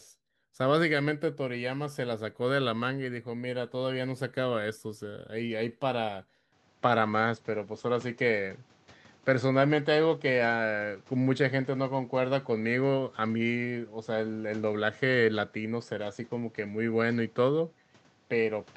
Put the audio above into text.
o sea, básicamente Toriyama se la sacó de la manga y dijo, mira, todavía no se acaba esto, o sea, hay, hay para, para más, pero pues ahora sí que... Personalmente algo que ah, con mucha gente no concuerda conmigo, a mí, o sea, el, el doblaje latino será así como que muy bueno y todo, pero